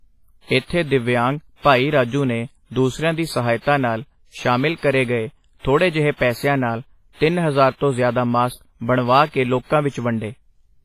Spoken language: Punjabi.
ਇੱਥੇ ਦਿਵਯਾਂਗ, ਭਾਈ ਰਾਜੂ ਨੇ ਦੂਸਰਿਆਂ ਦੀ ਸਹਾਇਤਾ ਨਾਲ ਸ਼ਾਮਿਲ ਕਰੇ ਗਏ ਥੋੜ੍ਹੇ ਜਿਹੇ ਪੈਸਿਆਂ ਨਾਲ ਤਿੰਨ ਹਜ਼ਾਰ ਤੋਂ ਜ਼ਿਆਦਾ ਮਾਸਕ ਬਣਵਾ ਕੇ ਲੋਕਾਂ ਵਿੱਚ ਵੰਡੇ।